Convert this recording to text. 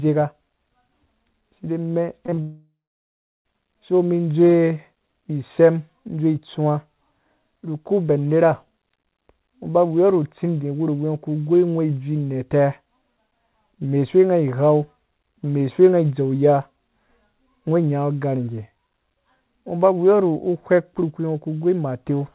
gee mebo so mu dzewe isem gu itsuwa ru ko ben nera ba wuwo ru tsirdi wuriwi ku goi ughwee jui neta umesuwe ngha ghau mesuwe ngha dzeu ya ngho nya gar gee ba weworu uwek kpukpi ngho ku goi umeteu